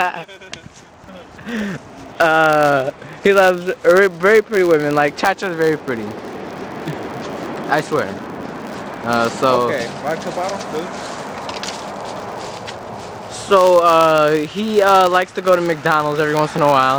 uh, he loves very pretty women. Like is very pretty. I swear. Uh, so. Okay, vodka bottle, good. So uh, he uh, likes to go to McDonald's every once in a while.